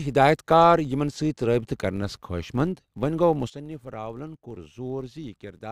ہدایت کار یِمن ستۍ رٲبطٕ کرنس خوٲہشمند، وۅں گوٚو مصنف راولن کوٚر زور زِ یہِ کردار